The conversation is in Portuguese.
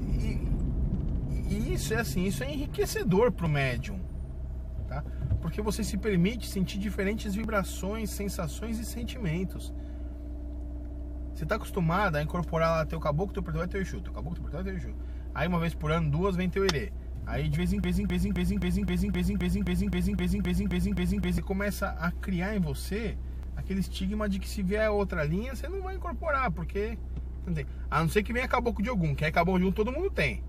E, e isso é assim, isso é enriquecedor para o médium tá? Porque você se permite sentir diferentes vibrações, sensações e sentimentos. Você está acostumado a incorporar lá teu caboclo, teu perdoa, teu chuto, teu caboclo, teu perdoa, teu exu. Aí uma vez por ano, duas vem teu irê, Aí de vez em começa a criar em você aquele estigma de que se vier outra linha, você não vai incorporar, porque A não ser que venha caboclo de algum, que é caboclo de um todo mundo tem.